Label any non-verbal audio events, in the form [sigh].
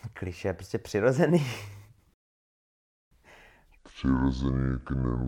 Kliše, prostě přirozený. [laughs] přirozený, jaký